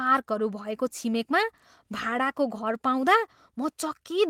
पार्कहरू भएको छिमेकमा भाडाको घर पाउँदा म चकित